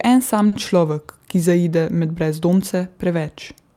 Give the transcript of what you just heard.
en sam človek, ki zaide med brezdomce, preveč.